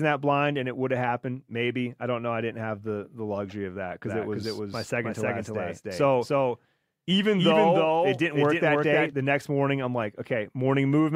in that blind and it would have happened? Maybe. I don't know. I didn't have the, the luxury of that because it was my second to last day. So, even though it didn't work that day, the next morning I'm like, okay, morning movement,